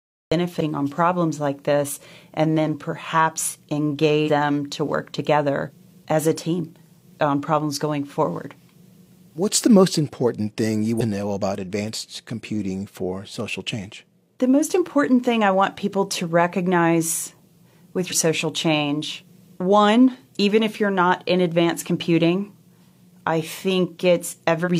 benefit working on problems like this and then perhaps engage them to work together as a team on problems going forward. What's the most important thing you know about advanced computing for social change? The most important thing I want people to recognize with social change one, even if you're not in advanced computing, I think it's